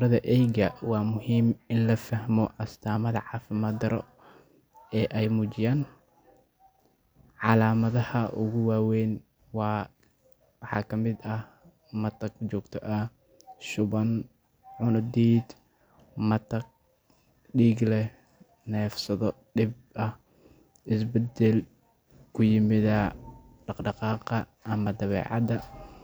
eyda, waa muhiim in la fahmo astaamaha caafimaad-darro ee ay muujiyaan. Calaamadaha ugu waaweyn waxaa ka mid ah matag joogto ah, shuban, cunno diid, matag dhiig leh, neefsasho dhib ah, isbedel ku yimaada dhaqdhaqaaqa ama dabeecadda,